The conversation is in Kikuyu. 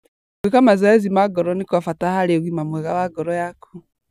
Gwĩka mazoezi ma ngoro nĩ kwa bata harĩ ũgima mwega wa ngoro yaku.